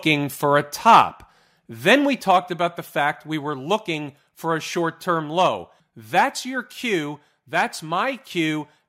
for a top. Then we talked about the fact we were looking for a short term low. That's your cue. That's my cue.